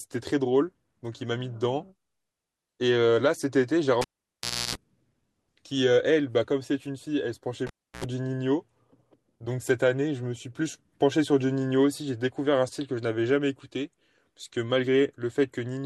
c'était très drôle. Donc, il m'a mis dedans. Ah. Et euh, là, cet été, j'ai qui, euh, elle, bah, comme c'est une fille, elle se penchait du Juninho. Donc cette année, je me suis plus penché sur du Ninho aussi. J'ai découvert un style que je n'avais jamais écouté, puisque malgré le fait que Ninho